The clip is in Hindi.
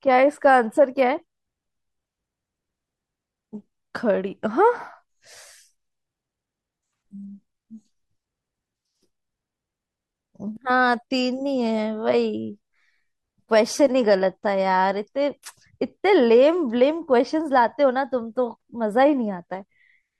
क्या है इसका आंसर क्या है घड़ी हाँ हाँ तीन ही है वही क्वेश्चन ही गलत था यार इतने इतने लेम लेम क्वेश्चंस लाते हो ना तुम तो मजा ही नहीं आता है